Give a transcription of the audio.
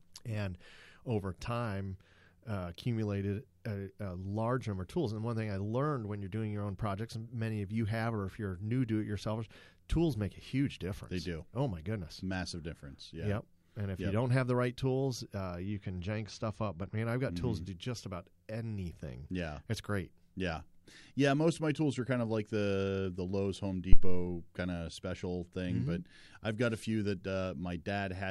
and over time. Uh, accumulated a, a, large number of tools. And one thing I learned when you're doing your own projects, and many of you have, or if you're new do it yourself tools make a huge difference. They do. Oh my goodness, massive difference. Yeah. Yep. And if yep. you don't have the right tools, uh, you can jank stuff up. But man, I've got mm-hmm. tools to do just about anything. Yeah, it's great. Yeah, yeah. Most of my tools are kind of like the the Lowe's, Home Depot kind of special thing. Mm-hmm. But I've got a few that uh, my dad had.